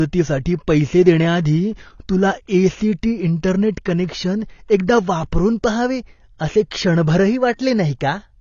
मुदतीसाठी पैसे देण्याआधी तुला A. C. T. Internet connection एकदा वापरून पहावे असे क्षणभरही वाटले नाही का?